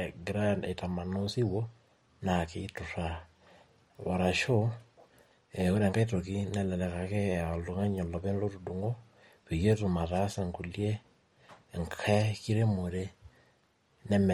egira aitamanaa osiwuo naake ituraa. Arashu ee ore enkae toki nelelek ake aa oltung'ani olopeny otudung'o peyie etum aatasa nkulie enkae kiremore neme